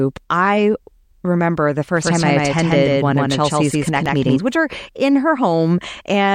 I remember the first time I attended one of Chelsea's Connect meetings, which are in her home, and